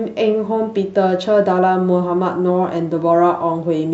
Eng Hock Peter Che Dah Mohamed Noor and Deborah Ong Hui